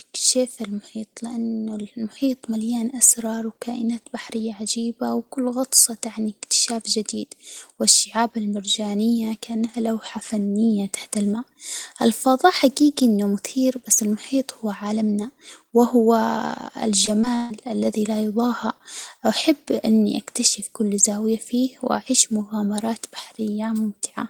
أستكشف المحيط، لأن المحيط مليان أسرار وكائنات بحرية عجيبة، كل غطسة تعني إكتشاف جديد، والشعاب المرجانية كأنها لوحة فنية تحت الماء، الفضاء حجيجي إنه مثير، بس المحيط هو عالمنا، وهو الجمال الذي لا يضاهى، أحب إني أكتشف كل زاوية فيه وأعيش مغامرات بحرية ممتعة.